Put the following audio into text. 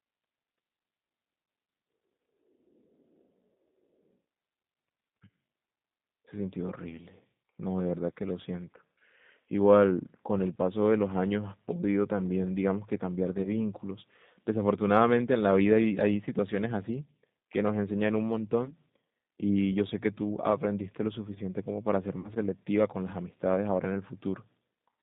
se sintió horrible. No, de verdad que lo siento. Igual, con el paso de los años has podido también, digamos que cambiar de vínculos. Desafortunadamente en la vida hay, hay situaciones así que nos enseñan un montón y yo sé que tú aprendiste lo suficiente como para ser más selectiva con las amistades ahora en el futuro.